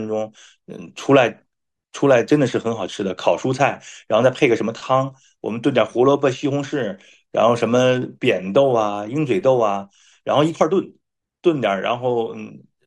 钟，嗯，出来出来真的是很好吃的烤蔬菜，然后再配个什么汤，我们炖点胡萝卜、西红柿，然后什么扁豆啊、鹰嘴豆啊。然后一块炖，炖点儿，然后嗯，